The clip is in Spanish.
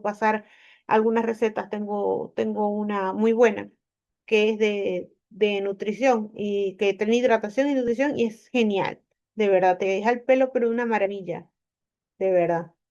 pasar algunas recetas. Tengo, tengo una muy buena que es de, de nutrición y que tiene hidratación y nutrición y es genial. De verdad, te deja el pelo, pero una maravilla. De verdad.